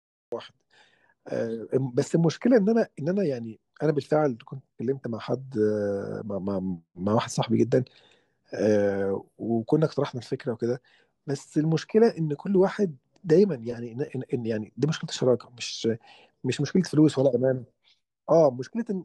واحد آه، بس المشكله ان انا ان انا يعني انا بالفعل كنت اتكلمت مع حد آه، مع مع, مع واحد صاحبي جدا آه، وكنا اقترحنا الفكره وكده بس المشكله ان كل واحد دايما يعني إن إن إن- يعني دي مشكله الشراكه مش مش مشكله فلوس ولا امان اه مشكله ان